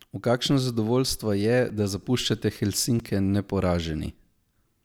V kakšno zadovoljstvo je, da zapuščate Helsinke neporaženi?